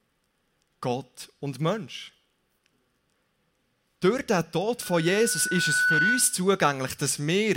Gott und Mensch. Durch den Tod von Jesus ist es für uns zugänglich, dass wir